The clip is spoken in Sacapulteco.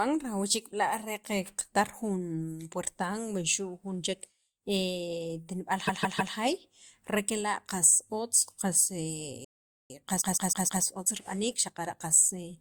rajawxiik b'la' re qatar jun puertan wuxu' jun chek tinib'al jaay, re kela' qas otz qas qas otz rib'aniik xaqara' qas